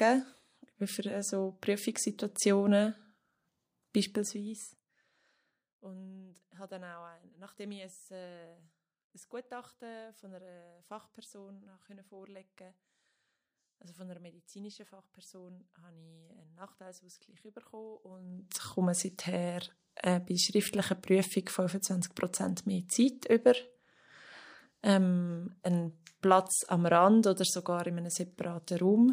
kann für so Prüfungssituationen beispielsweise. Und habe dann auch, ein, nachdem ich ein, äh, ein Gutachten von einer Fachperson können vorlegen also von einer medizinischen Fachperson, habe ich einen Nachteilsausgleich bekommen und komme seither äh, bei schriftlicher Prüfung 25% mehr Zeit über. Ähm, einen Platz am Rand oder sogar in einem separaten Raum.